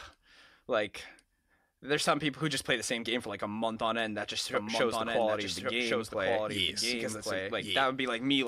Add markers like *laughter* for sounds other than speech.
*sighs* like there's some people who just play the same game for like a month on end. That just shows the quality of the gameplay. Yes, because that's like that would be like me,